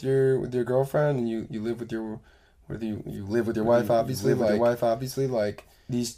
your with your girlfriend and you you live with your whether you you live with your wife obviously like these